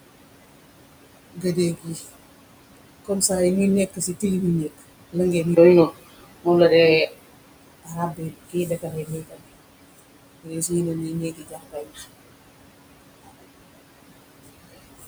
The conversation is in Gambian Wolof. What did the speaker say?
Nga dee kii comme ça ya ngee nekk ci tëyu bi néeg. Lëngéen yooyu dañ ko dee ràbbee kii defaree néegam bi. Léegi fim nekk nii néegi jargoñ la